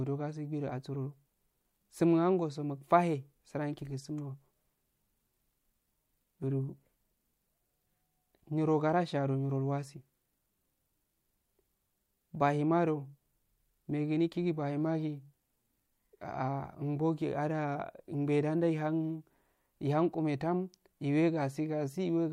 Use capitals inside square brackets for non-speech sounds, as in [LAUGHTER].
godo ga sebbi du asiro simin angoso mukfa he siranki muk sumlowa nero garashado neron wasihbahimado megu dikigi bahimagi [HESITATION] embogui embe danda ihan qume tam, gakure